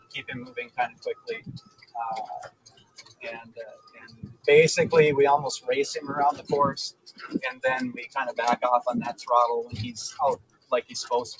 keep him moving kind of quickly. Uh, and uh, basically we almost race him around the course, and then we kind of back off on that throttle when he's out like he's supposed